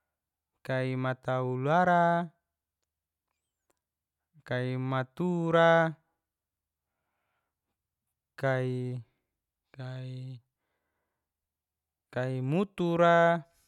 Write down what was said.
kai mataulara, kai matura, kai mutura,